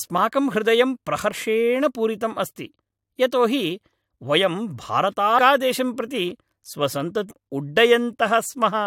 अस्माकं हृदयं प्रहर्षेण पूरितम् अस्ति, यतो हि वयं भारतात् अमेरिकादेशं प्रति स्वसन्ततीः उड्डयन्तः स्मः।